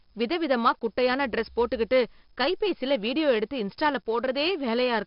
விதவிதமா குட்டையான ட்ரெஸ் போட்டுகிட்டு, கைபேசில வீடியோ எடுத்து இன்ஸ்டால போட்றதே வேலையா